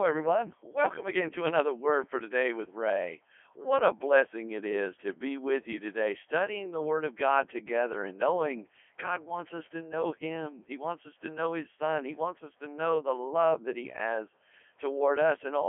everyone. Welcome again to another Word for Today with Ray. What a blessing it is to be with you today, studying the Word of God together and knowing God wants us to know Him. He wants us to know His Son. He wants us to know the love that He has toward us and